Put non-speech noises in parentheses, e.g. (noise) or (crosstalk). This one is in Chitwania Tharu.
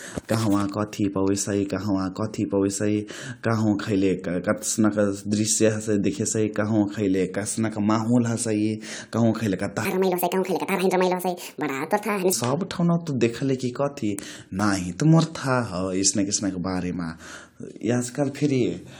कहवा (noise) कथी पवेसही कहवा कथी पवेसही कहवा खैले कत्सनक दृस्य हसै देखेसै । कहवा खैले कस्नुक माहोल हसइ । कहवा खैले कतहर रमाइलो हसइ । कहवा खैले कतहर रमाइलो हैन हसइ बणा तोर थाह हैन्से सब ठौरावा तुइ देखले कि कथी नाही त मोर थाह एसनक एसनक बारेमा । याज काल फेरी